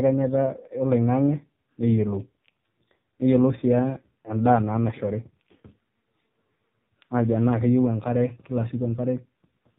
enkibelekenyata oloing'ang'e neyolou. Neyolou sii aa endaa naa naishori, matejo enaake eyeu enkare kila siku enkare